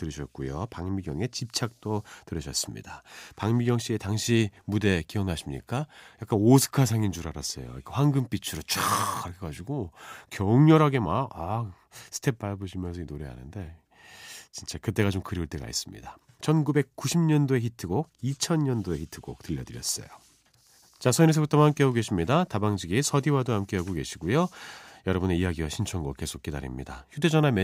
들으셨고요. 박미경의 집착도 들으셨습니다. 박미경 씨의 당시 무대 기억나십니까? 약간 오스카상인 줄 알았어요. 황금빛으로 쫙 해가지고 격렬하게 막 아, 스텝 밟으시면서 노래하는데 진짜 그때가 좀 그리울 때가 있습니다. 1990년도의 히트곡, 2000년도의 히트곡 들려드렸어요. 자, 서인에서부터 함께하고 계십니다. 다방지기 서디와도 함께하고 계시고요. 여러분의 이야기와 신청곡 계속 기다립니다. 휴대전화